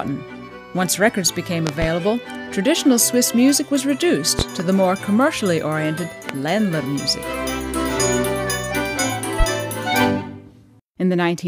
Once records became available, traditional Swiss music was reduced to the more commercially oriented Ländler music. In the